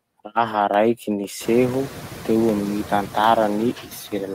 raha raiky niseho teo amy gny tantaran'i i Sir